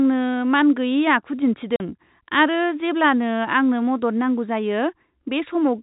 आंनो मानगैयै आखु दिन्थिदों आरो जेब्लानो आंनो मदद नांगौ जायो, बे समाव